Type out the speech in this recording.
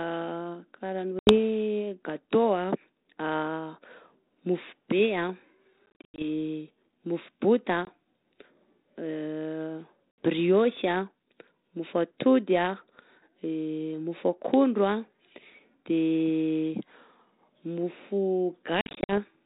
ka raha ny hoe: gateaux a, mofo be a, de mofo bota a, briôsy a, mofo atody a, mofo akondro a, de mofo gasy a,